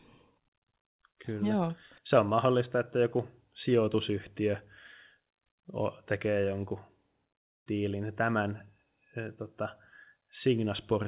Kyllä. Joo. Se on mahdollista, että joku sijoitusyhtiö tekee jonkun diilin tämän e, tota, Signa Sport